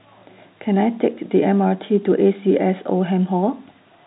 Can I Take The M R T to A C S Oldham Hall